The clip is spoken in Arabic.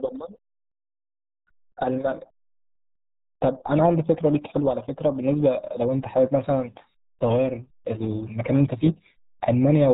والله طب انا عندي فكره ليك حلوه على فكره بالنسبه لو انت حابب مثلا تغير المكان اللي انت فيه المانيا